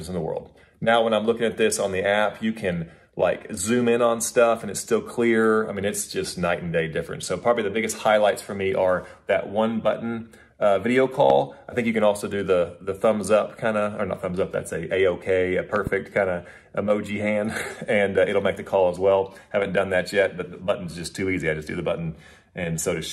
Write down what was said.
in the world. Now when I'm looking at this on the app, you can like zoom in on stuff and it's still clear. I mean, it's just night and day difference. So probably the biggest highlights for me are that one button uh, video call. I think you can also do the the thumbs up kind of, or not thumbs up, that's a A-OK, a perfect kind of emoji hand, and uh, it'll make the call as well. Haven't done that yet, but the button's just too easy. I just do the button and so does